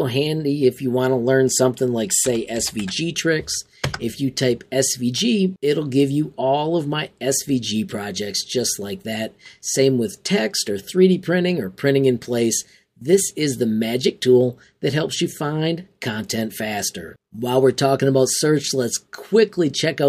handy if you want to learn something like, say, SVG tricks. If you type SVG, it'll give you all of my SVG projects just like that. Same with text or 3D printing or printing in place. This is the magic tool that helps you find content faster. While we're talking about search, let's quickly check out